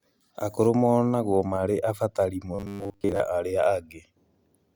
Akũrũ monagwo marĩ abatari mũno gũkĩra arĩa angĩ